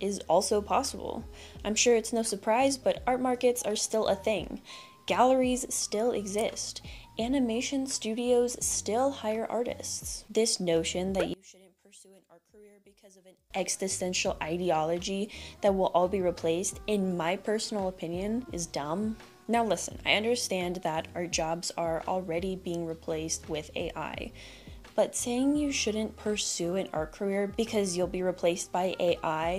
is also possible. I'm sure it's no surprise, but art markets are still a thing galleries still exist, animation studios still hire artists. This notion that you shouldn't pursue an art career because of an existential ideology that will all be replaced, in my personal opinion, is dumb. Now, listen, I understand that our jobs are already being replaced with AI, but saying you shouldn't pursue an art career because you'll be replaced by AI